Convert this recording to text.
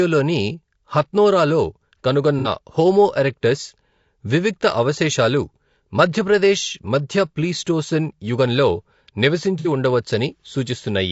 లోయలోని హత్నోరాలో కనుగొన్న homo erectus వివిక్త అవశేషాలు మధ్యప్రదేశ్ మధ్య ప్లీస్టోసీన్ యుగంలో నివసించి ఉండవచ్చని సూచిస్తున్నాయి.